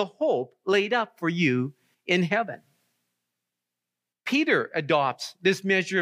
hope laid up for you in heaven. Peter adopts this measure